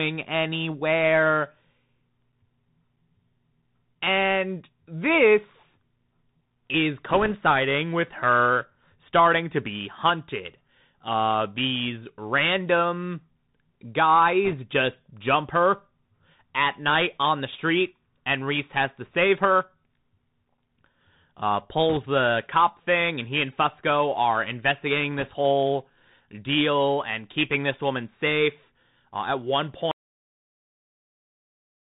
anywhere. And this is coinciding with her starting to be hunted. Uh, these random guys just jump her at night on the street, and Reese has to save her. Uh, pulls the cop thing, and he and Fusco are investigating this whole deal and keeping this woman safe. Uh, at one point,